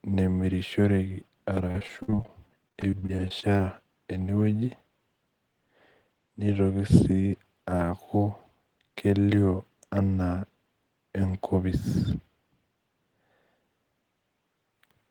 nemkrishoreki. araashu ewueji esokoni ena wueji. neitoki sii aku kelio anaa enkopis.